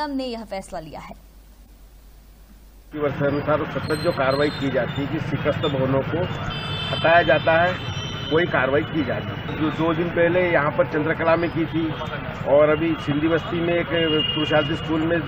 ने यह फैसला लिया है वर्ष अनुसार सतत जो कार्रवाई की जाती है कि शिकस्त भवनों को हटाया जाता है कोई कार्रवाई की जाती है जो दो दिन पहले यहाँ पर चंद्रकला में की थी और अभी सिंधी बस्ती में एक पुरुषार्थी स्कूल में